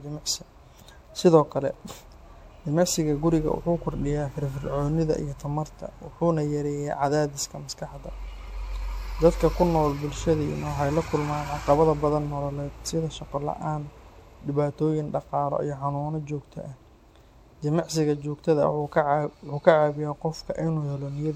jimicsi. Sidoo kale, jimicsiga guriga wuxuu kordhiyaa firfircoonida iyo tamarta, wuxuuna yareeyaa cadaadiska maskaxda. Dadka ku nool bulshadeenna waxay la kulmaan caqabado badan nololeed, sida shaqo la’aan, dhibaatooyin dhaqaale iyo xanuuno joogto ah. Jimicsiga joogtada ah wuxuu ka caawiyaa qofka in uu helo niyad